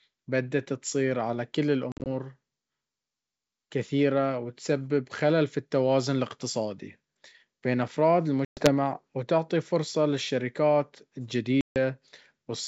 بدت اتصيطر على أمور كثيرة وتسبب خلل في التوازن الإقتصادي بين أفراد المجتمع وتعطي فرصة للشركات الجديد